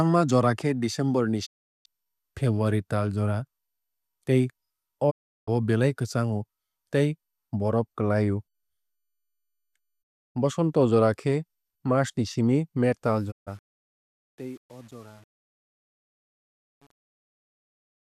Kwchangma jora khe december ni february tal jora tei o belai kwchango tei borof klai o. Bosonto jora khe march ni simi may tal jora tei o jorao zero ni simi